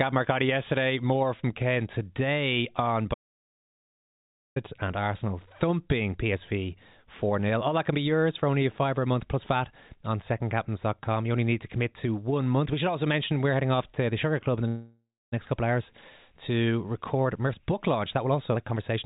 Gab Marcotti yesterday. More from Ken today on United and Arsenal thumping PSV 4 0. All that can be yours for only a fiver a month plus VAT on secondcaptains.com. You only need to commit to one month. We should also mention we're heading off to the Sugar Club in the next couple of hours to record Murph's book launch. That will also, that conversation